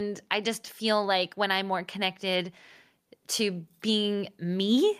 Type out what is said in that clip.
And I just feel like when I'm more connected to being me